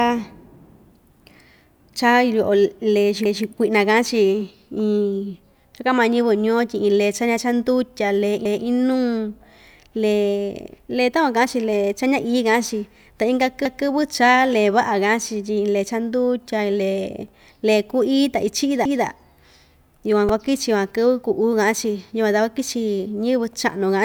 cha yoꞌo ll lee xu kuiꞌna kaꞌan‑chi takuan kaꞌan maa ñiyɨvɨ nuu‑yo tyi iin lee cha ñaa chandutya lee inuu lee lee takuan kaꞌan‑chi lee cha ña ii kaꞌan‑chi ta inka kɨvɨ chaa lee vaꞌa kaꞌan‑chi tyi lee chandutya lee lee iku ii ta ichiꞌi ta yukuan kuakichi van kɨvɨ kuu uu kaꞌan‑chi yukuan ta kuakichi ñiyɨvɨ chaꞌnu